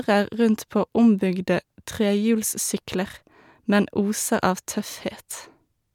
rundt på ombygde trehjulssykler, men oser av tøffhet.